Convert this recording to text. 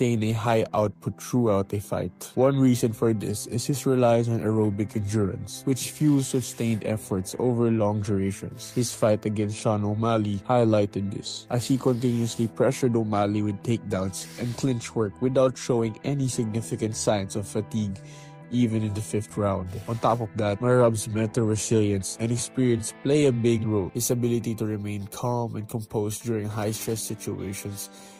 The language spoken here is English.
a high output throughout a fight. One reason for this is his reliance on aerobic endurance, which fuels sustained efforts over long durations. His fight against Sean O'Malley highlighted this, as he continuously pressured O'Malley with takedowns and clinch work without showing any significant signs of fatigue even in the fifth round. On top of that, Merab's mental resilience and experience play a big role. His ability to remain calm and composed during high stress situations